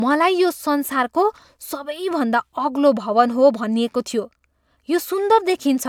मलाई यो संसारको सबैभन्दा अग्लो भवन हो भनिएको थियो। यो सुन्दर देखिन्छ!